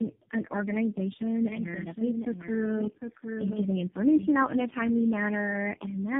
an organization and a Facebook group, eh, getting information out in a timely manner, and